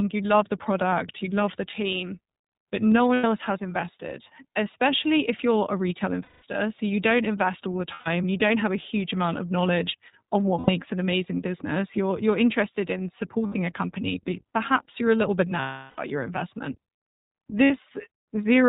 You love the product, you love the team, but no one else has invested, especially if you're a retail investor. So you don't invest all the time, you don't have a huge amount of knowledge on what makes an amazing business. You're, you're interested in supporting a company, but perhaps you're a little bit nervous about your investment. This